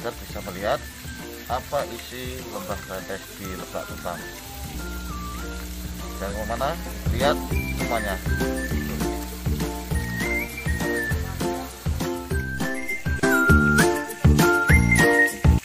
bisa melihat apa isi Lembah Tretes di Lebak Tumpang. Jangan kemana lihat semuanya.